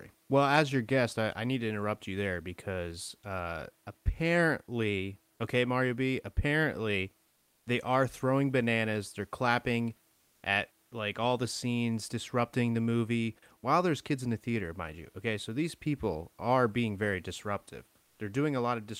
Well, as your guest, I, I need to interrupt you there because uh, apparently, okay, Mario B, apparently they are throwing bananas. They're clapping at like all the scenes, disrupting the movie while there's kids in the theater, mind you. Okay, so these people are being very disruptive. They're doing a lot of disruptive